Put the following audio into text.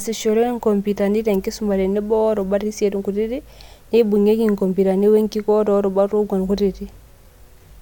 Aasishore inkopitani tenkisuma tenebo worubat isiet kutitik, neibung'ieki inkompitani wenkikoo toorubat ong'uan kutitik.